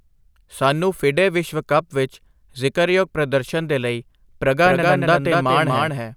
ਸਾਨੂੰ ਫਿਡੇ ਵਿਸ਼ਵ ਕੱਪ ਵਿੱਚ ਜ਼ਿਕਰਯੋਗ ਪ੍ਰਦਰਸ਼ਨ ਦੇ ਲਈ ਪ੍ਰਗਾਨੰਨਧਾ ਤੇ ਮਾਣ ਹੈ!